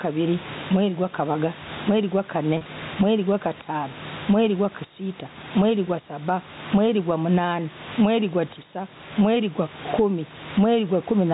gavirii mwerii gavagah. mwerii ya gakanee. mwerii ya gatanoo, mwerii ya sitah, mwerii ya sabah, mwerii ya mnane, mwerii ya tisah, mwerii kwakumi, mwerii kwakumi na